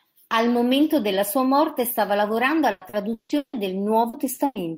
Al momento della sua morte stava lavorando alla traduzione del Nuovo Testamento.